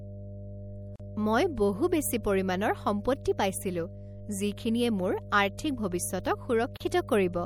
মই বহু বেছি পৰিমাণৰ সম্পত্তি পাইছিলোঁ যিখিনিয়ে মোৰ আৰ্থিক ভৱিষ্যতক সুৰক্ষিত কৰিব।